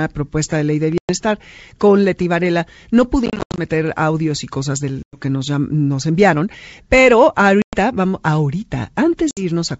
propuesta de ley de bienestar con Leti Varela. No pudimos meter audios y cosas de lo que nos, nos enviaron, pero ahorita, vamos, ahorita, antes irnos a